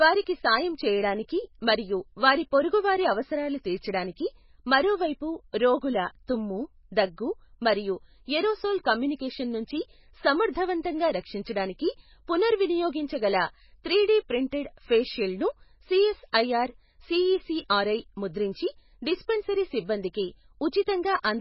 వారికి సాయం చేయడానికి మరియు వారి పొరుగు వారి అవసరాలు తీర్చడానికి మరో వైపు రోగుల తుమ్ము, దగ్గు మరియు ఏరోసోల్ కమ్యూనికేషన్ నుంచి సమర్థవంతంగా రక్షించడానికి పునర్వినియోగించగల త్రీడీ ప్రింటెడ్ ఫేస్ షీల్డ్ ను సిఎస్ఐఆర్ సిఈసిఆర్ఐ ముద్రించి డిస్పెన్సరీ సిబ్బందికి ఉచితంగా